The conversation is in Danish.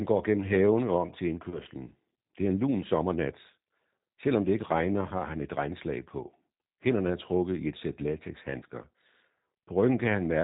går gennem haven og om til indkørslen. Det er en lun sommernat. Selvom det ikke regner, har han et regnslag på. Hænderne er trukket i et sæt latexhandsker. På ryggen kan han mærke